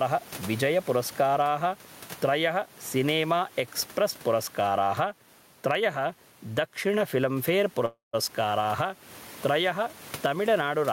विजयपुरस्काराः, त्रयः सिनेमाएक्स्प्रेस्पुरस्काराः, त्रयः दक्षिणफ़िल्मफ़ेर्पुरस्काराः, त्रयः तमिळनाडुराज्यस्य